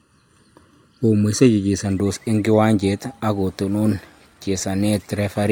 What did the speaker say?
Komweeyso chechesandos eng kiwancheet akotoonoon chesaneet refari